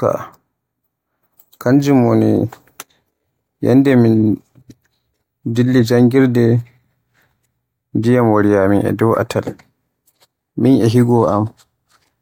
kanjum woni yannde ko min jeehi janngirde ndiyam waryaa min e dow atal, min e hiigo am,